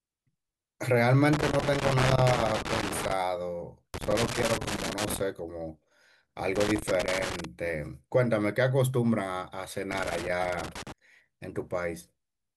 Realmente no tengo nada pensado, solo quiero como, no sé, como algo diferente. Cuéntame, ¿qué acostumbran a, a cenar allá en tu país?